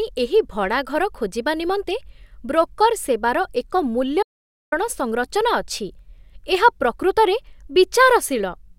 ଏହି ଭଡ଼ା ଘର ଖୋଜିବା ନିମନ୍ତେ ବ୍ରୋକର୍ ସେବାର ଏକ ମୂଲ୍ୟ ନିର୍ଦ୍ଧାରଣ ସଂରଚନା ଅଛି, ଏହା ପ୍ରକୃତରେ ବିଚାରଶୀଳ।